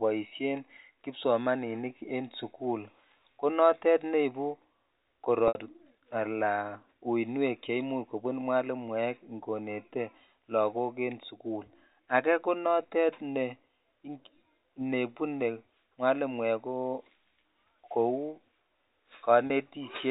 kosomanen kisomaniniken sukul ko notet neibu koror al uinwek che imuch kobun mwalimuek ikonet lakok en sukul ake ko notet ne nebune mwalimuek ko kou konetishet